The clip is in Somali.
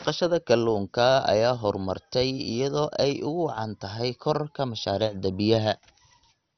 Dhaqashada kalluunka ayaa horumartay iyadoo ay ugu wacan tahay kororka mashaariicda biyaha.